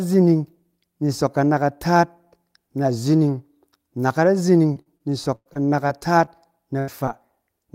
azining ni nsɔk kanakataat na zining, anakat azining ni nsɔk kanakataat na faa,